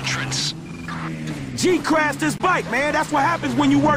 entrance. G crashed his bike, man. That's what happens when you work.